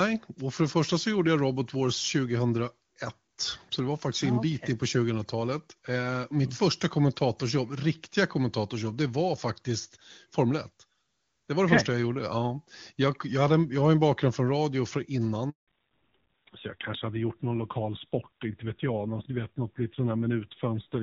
Nej, och för det första så gjorde jag Robot Wars 2001, så det var faktiskt ah, en bit in på 2000-talet. Eh, mitt mm. första kommentatorsjobb, riktiga kommentatorsjobb, det var faktiskt Formel 1. Det var det okay. första jag gjorde, ja. Jag, jag, hade, jag har en bakgrund från radio för innan. Så jag kanske hade gjort någon lokal sport, inte vet jag. Något, du vet, något lite sån här minutfönster